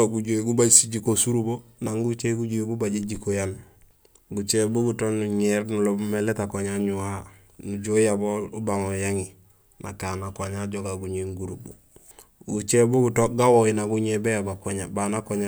ujuhé gubaj sijiko surubo nang gucé gujuhé gubaj éjiko yanuur gucé buguto nuñéér nuloob umé lét akoña añuhoha nujuhé uyabol ubang hol yaŋi nakaan akoña ajoga guñéén gurubo; gucé buguto gawooy nak guñéér béyab akoña baan akoña